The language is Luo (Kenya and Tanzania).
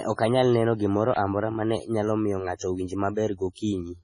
ok anyal neno gimoro amora ma ne nyalo miyo ng'ato owinj maber gokinyi.